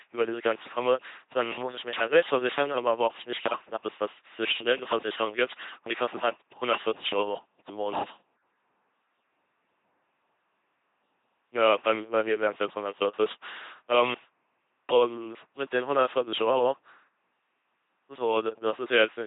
über diese Grenze komme, dann muss ich mich halt selbst versichern. Aber worauf ich nicht geachtet habe, ist, dass es diese Studentenversicherung gibt und die kostet halt 140 Euro im Monat. Ja, bei, bei mir wären es jetzt 140. Ähm, und mit den 140 Euro, so, d- das ist ja jetzt nicht